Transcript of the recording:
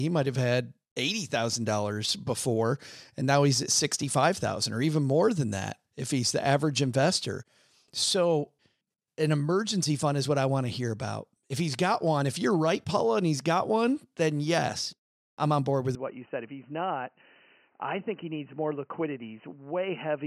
He might have had $80,000 before, and now he's at 65,000 or even more than that if he's the average investor. So an emergency fund is what I want to hear about. If he's got one, if you're right, Paula, and he's got one, then yes, I'm on board with what you said. If he's not, I think he needs more liquidities, way heavy